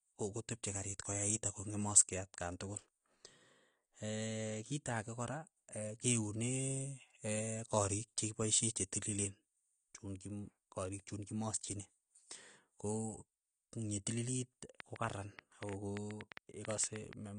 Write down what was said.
ko kotepche karit koyait ako ng'emaksei atkan tukul, kito ake kora keune korik chekipaishe chetilileen, chun ki karik chuun kimaschini, ko nyetililit kokaran ako ikae ma-